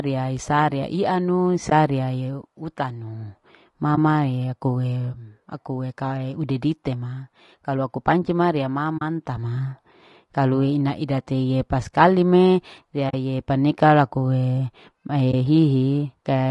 riya isaa riya ianu, isa riyai utanu, mama e akue aku ekawe udedite ma, kalu aku panci ma riya ma manta ma, kalu ina ida teye paskali me riya iye paneka lakue mahe hihi